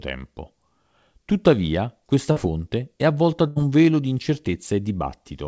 tempo. Tuttavia, questa fonte è avvolta da un velo di incertezza e dibattito.